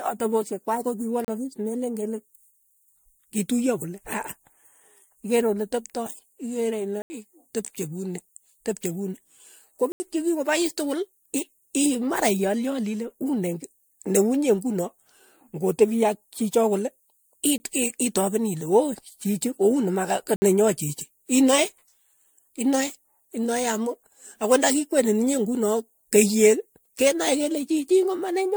ateposhek kwai kokiwalakiis, meleen kele kituiyo kole. aa- a, ikere oleteptai, ikere ile ii tepche kuni, tepche kuni, kopiik chikikopais tukul ii mara iyolyol ile uni neuu inye ng'uno, ng'otepi ak chichoo kole, it it itopeni ile woi, chichi ouni maka nenyo chichi, inae. inae inae amu akot nda ki kweniin inye ng'uno keiyek kenai kele chichiin ko manenyo.